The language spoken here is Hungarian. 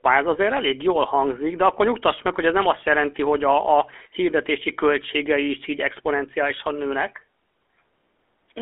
ez azért elég jól hangzik, de akkor nyugtass meg, hogy ez nem azt jelenti, hogy a, a hirdetési költségei is így exponenciálisan nőnek.